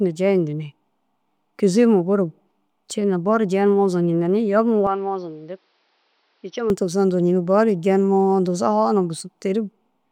jeyintini. Kîzeyima buru bu ciina bo ru jenimoo zujindinni yobum gonimoo zujindig. Hicima tigisoo zujindig bo ru jenimoo digisa foo na busug têri